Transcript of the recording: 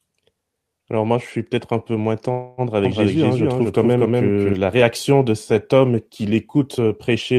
Alors moi, je suis peut-être un peu moins tendre avec Jésus. Hein. Je trouve quand même que la réaction de cet homme qui l'écoute euh, prêcher